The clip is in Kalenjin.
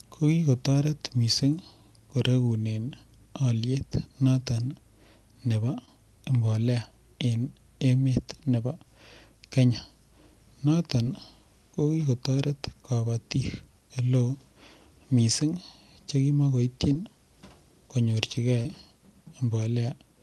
ko kikotoret mising' korekunen oliet noton nebo mbolea en emet nebo Kenya noton ko kikotoret kabotik ole oo mising' chekimokoityin interchange mbolea